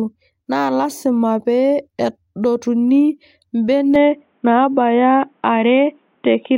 naa lasima pee edotuni mbene naabaya are tekila